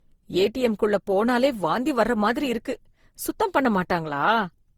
ATM குள்ள போனாலே வாந்தி வர மாதிரி இருக்குது, சுத்தம் பண்ண மாட்டாங்களா.